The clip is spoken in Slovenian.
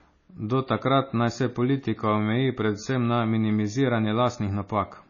Do takrat naj se politika omeji predvsem na minimiziranje lastnih napak.